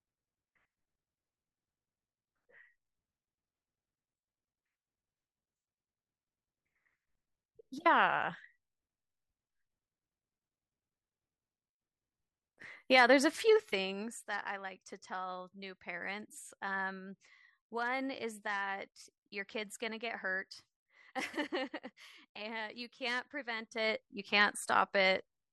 Yeah. Yeah, there's a few things that I like to tell new parents. Um, One is that your kid's going to get hurt and you can't prevent it, you can't stop it.